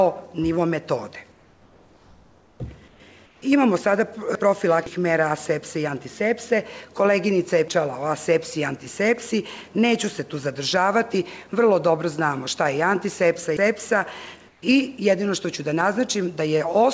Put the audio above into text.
nivo metode. Imamo sada e, profilaktičkih mera asepse i antisepse. Koleginica je pričala o asepsi i antisepsi. Neću se tu zadržavati. Vrlo dobro znamo šta je antisepsa i asepsa. I jedino što ću da naznačim da je osnov